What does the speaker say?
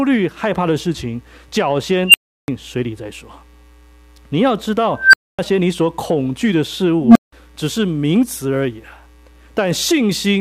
虑害怕的事情，脚先进水里再说。你要知道，些你所恐惧的事物只是名词而已，但信心